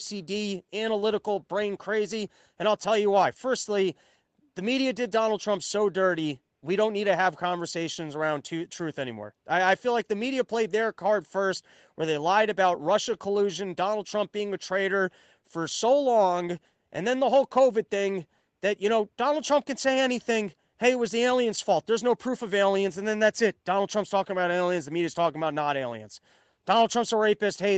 OCD, analytical brain crazy. And I'll tell you why. Firstly, the media did Donald Trump so dirty. We don't need to have conversations around truth anymore. I, I feel like the media played their card first, where they lied about Russia collusion, Donald Trump being a traitor for so long and then the whole COVID thing that, you know, Donald Trump can say anything. Hey, it was the aliens' fault. There's no proof of aliens. And then that's it. Donald Trump's talking about aliens. The media's talking about not aliens. Donald Trump's a rapist. Hey,